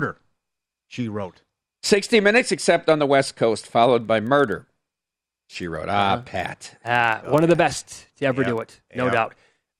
she wrote. 60 Minutes, except on the West Coast, followed by murder. She wrote, ah, uh, Pat. Ah, oh, one of the best to ever yep. do it, no yep. doubt.